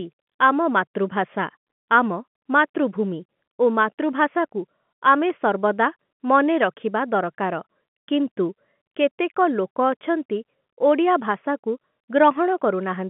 ଆମ ମାତୃଭାଷା, ଆମ ମାତୃଭୂମି ଓ ମାତୃଭାଷାକୁ ଆମେ ସର୍ବଦା ମନେରଖିବା ଦରକାର କିନ୍ତୁ କେତକ ଲୋକ ଅଛନ୍ତି ଓଡ଼ିଆ ଭାଷାକୁ ଗ୍ରହଣ କରୁନାହାନ୍ତି